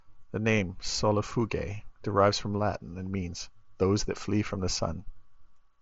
The name Solifugae derives from Latin, and means "those that flee from the sun".